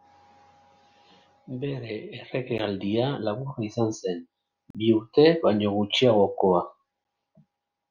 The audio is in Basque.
Bere erregealdia laburra izan zen, bi urte baino gutxiagokoa.